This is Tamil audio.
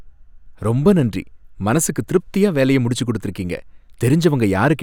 ரொம்ப நன்றி! மனசுக்கு திருப்தியா வேலைய முடிச்சு கொடுத்திருக்கீங்க, தெரிஞ்சவங்க யாரு